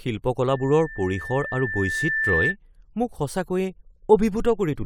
শিল্পকলাবোৰৰ পৰিসৰ আৰু বৈচিত্ৰ্যই মোক সঁচাকৈয়ে অভিভূত কৰি